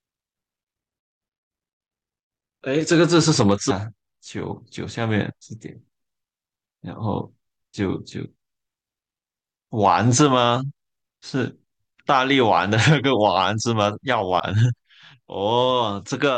哎，这个字是什么字？下，九九下面四点，然后九九丸子吗？是大力丸的那个丸子吗？药丸哦，这个